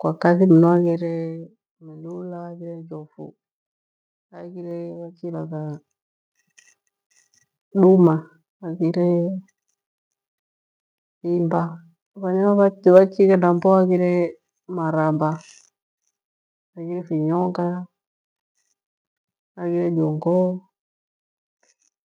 kwa kadhi mnu aghire mlula, aghire njofu, aghire hachiragha duma, haghire imba. Vanyama vyachighenda mbo aghire maramba, angire kinyonga, haghire jongoo,